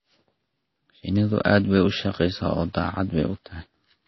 Shinnidu aad bay u shaqaysaa oo daacad bay u tahay.